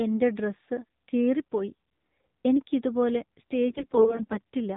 എന്‍റെ ഡ്രെസ് കീറിപ്പോയി. എനിക്ക് ഇതുപോലെ സ്റ്റേജിൽ പോകാൻ പറ്റില്ല